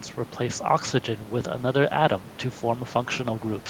replace oxygen with another atom to form functional groups.